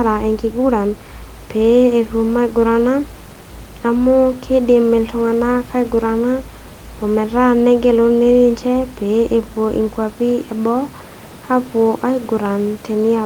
enkiguran pee etum aigurana amu keidim iltung'ana aigurana ometaa negeluni ninche pee epuo inkwapi e boo aapuo aiguran teniaba